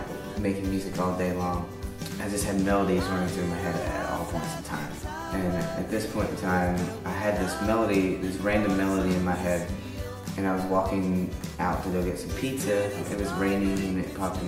I'm making music all day long, I just had melodies running through my head at all points in time. And at this point in time, I had this melody, this random melody in my head, and I was walking out to go get some pizza. It was raining, and it popped in